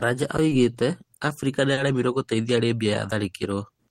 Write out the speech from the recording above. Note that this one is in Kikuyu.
Karanja oigĩte Afrika nĩyaremirũo gũteithia Libya yatharĩkĩrũo'